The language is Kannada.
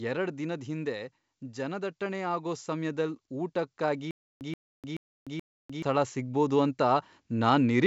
ಎರಡ್ ದಿನದ್ ಹಿಂದೆ, ಜನದಟ್ಟಣೆ ಆಗೋ ಸಮ್ಯದಲ್ ಊಟಕ್ಕಾಗಿ ಸ್ಥಳ ಸಿಗ್ಬೋದು ಅಂತ ನಾನ್